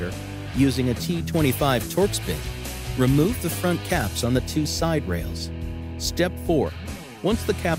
using a T25 Torx bit, Remove the front caps on the two side rails. Step 4. Once the caps